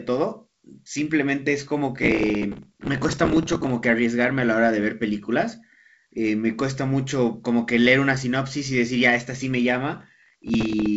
todo. Simplemente es como que me cuesta mucho como que arriesgarme a la hora de ver películas. Eh, me cuesta mucho como que leer una sinopsis y decir, ya, esta sí me llama. Y